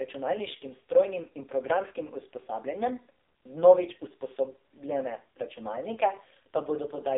računalniškim strojnim in programskim usposabljanjem, vnovič usposobljene računalnike pa bodo